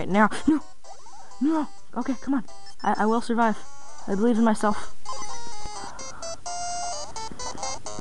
now. No! No! Okay, come on. I, I will survive. I believe in myself.